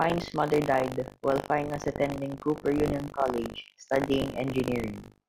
Fine's mother died while Fine was attending Cooper Union college, studying engineering.